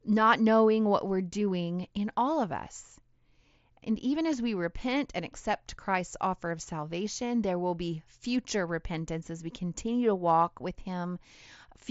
not knowing what we're doing in all of us. And even as we repent and accept Christ's offer of salvation, there will be future repentance as we continue to walk with Him,